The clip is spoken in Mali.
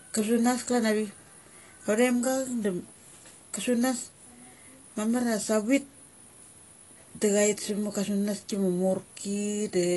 ku sunas klan avik. Athaim ga achek da ka sun nas mamar a savit da chait sa maka sunas ki ma morki de